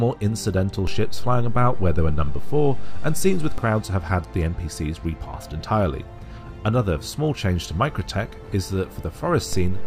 more incidental ships flying about where there were none before, and scenes with crowds have had the NPCs repathed entirely. Another small change to Microtech is that for the forest scene,